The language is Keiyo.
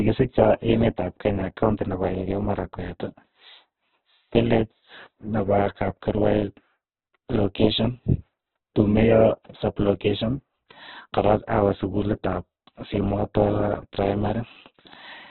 Kikisikcho emet ap kenya kaunti nepo elgeyo marakwet, fileech nepo kapkirwai. lokeshen tumeiyo sablokeshen korok awe sukulit ap simotwo praimari